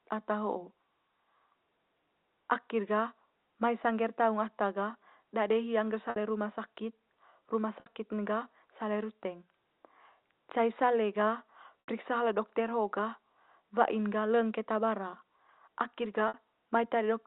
Ata ho'o, akhir gah mai sangge'r taung ata gah dade hia ngger sale rumah sakit'n gah sale ruteng. Cai sale gah periksa le dokter ho gah wa'in gah leng keta bara, akhir gah mai tae de